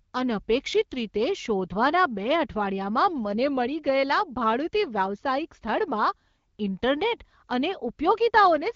અનપેક્ષિત રીતે, શોધવાના બે અઠવાડિયામાં મને મળી ગયેલા ભાડુતી વ્યવસાયિક સ્થળમાં ઇન્ટરનેટ અને ઉપયોગિતાઓને